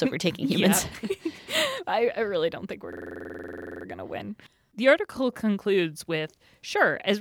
overtaking humans. I, I really don't think we're gonna win. The article concludes with Sure, as